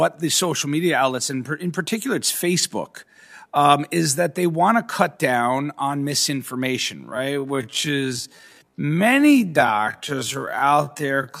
what the social media outlets and in particular it's Facebook um, is that they want to cut down on misinformation, right? Which is many doctors are out there